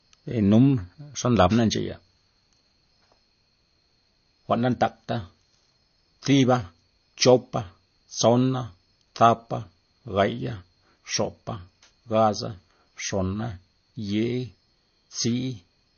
num xa nlab ncheya jwa'n na ntakta thiba chopa tsona thapa gaya xopa gaza xona yei tzi